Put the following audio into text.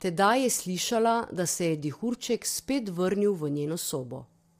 Tedaj je slišala, da se je dihurček spet vrnil v njeno sobo.